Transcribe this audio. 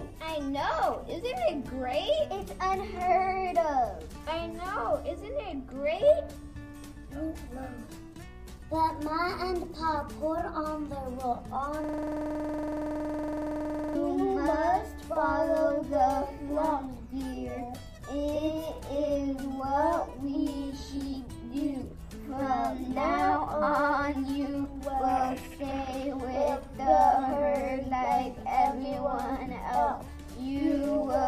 I know. Isn't it great? It's unheard of. I know. Isn't it great? But Ma and Pa put on the wool all You must follow the flock, dear. It is what we sheep do. From now on, you will stay with the herd like everyone else. You